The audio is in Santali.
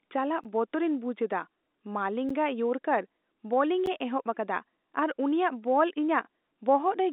ᱪᱟᱞᱟᱜ ᱵᱚᱛᱚᱨᱤᱧ ᱵᱩᱡᱷᱟᱹᱣᱮᱫᱟ ᱾ ᱢᱟᱞᱤᱝᱜᱟ ᱤᱭᱚᱨᱠᱟᱨ ᱵᱳᱞᱤᱝ ᱮ ᱮᱦᱚᱯ ᱟᱠᱟᱫᱟ ᱟᱨ ᱩᱱᱤᱭᱟᱜ ᱵᱚᱞ ᱤᱧᱟᱜ ᱵᱚᱦᱚᱜ ᱨᱮᱭ